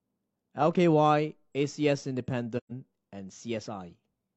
L K Y A C S and C S I